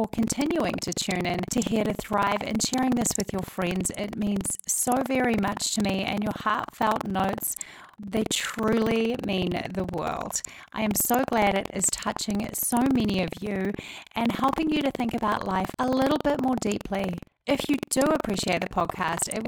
continuing to tune in to Here to Thrive and sharing this with your friends. It means so very much to me, and your heartfelt notes, they truly mean the world. I am so glad it is touching so many of you and helping you to think about life a little bit more deeply if you do appreciate the podcast, it